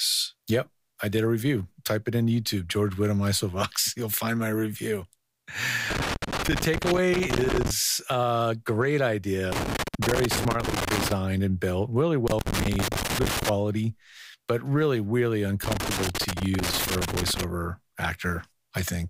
Yep. I did a review. Type it into YouTube, George Whittam Isovox. You'll find my review the takeaway is a great idea, very smartly designed and built, really well made, good quality, but really, really uncomfortable to use for a voiceover actor, I think.